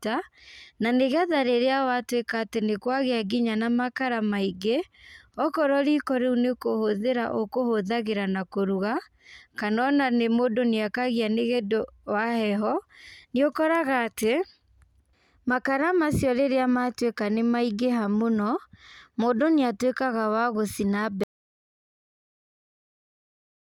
na nĩgetha rĩrĩa watuĩka atĩ nĩkwagia nginya na makara maingĩ, okorwo riko rĩũ nĩkũhũthĩra ũkũhũthagĩra na kũruga, kana ona nĩ mũndũ nĩakagia nĩũndũ wa heho, nĩũkoraga atĩ, makara macio rĩrĩa matuĩka nĩmaingĩha mũno, mũndũ nĩatuĩkaga wa gũcina mbembe